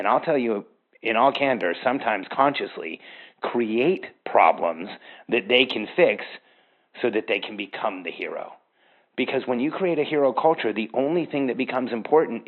and I'll tell you in all candor, sometimes consciously, create problems that they can fix so that they can become the hero. Because when you create a hero culture, the only thing that becomes important